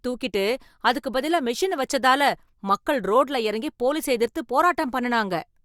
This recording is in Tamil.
தூக்கிட்டு அதுக்கு பதிலா மெஷினை வச்சதால, மக்கள் ரோட்ல இறங்கி போலீஸை எதிர்த்து போராட்டம் பண்ணுனாங்க